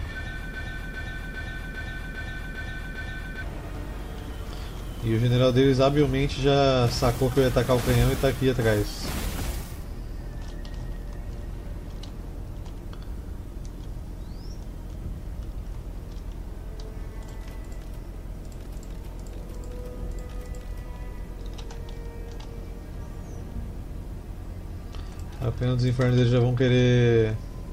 E o general deles habilmente já sacou que eu ia atacar o canhão e tá aqui atrás. dos infernos eles já vão querer